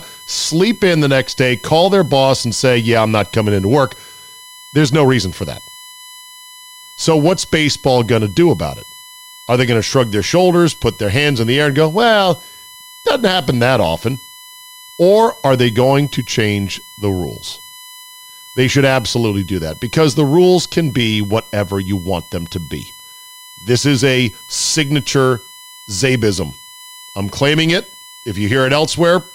sleep in the next day, call their boss and say, yeah, I'm not coming into work. There's no reason for that. So, what's baseball going to do about it? Are they going to shrug their shoulders, put their hands in the air, and go, well, doesn't happen that often? Or are they going to change the rules? They should absolutely do that because the rules can be whatever you want them to be. This is a signature Czabism. I'm claiming it. If you hear it elsewhere,